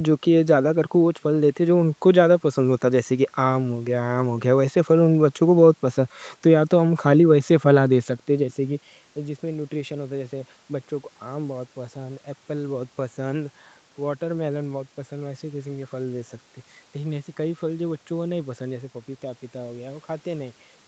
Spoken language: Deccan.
جو کہ زیادہ فل دیتے جو ان کو زیادہ پسند ہوتا۔ جیسے کہ آم ہو گیا، آم ہو گیا، ویسے فل ان بچوں کو بہت پسند۔ تو یا تو ہم خالی ویسے فل دے سکتے، جیسے کہ جس میں نوٹریشن ہوتا۔ جیسے بچوں کو آم بہت پسند، ایپل بہت پسند، وارٹر میلن بہت پسند، ویسے قسم کے فل دے سکتے۔ دیکھنے سے کئی فل جو بچوں کو نہیں پسند، جیسے پپیتا ہو گیا، وہ کھاتے نہیں۔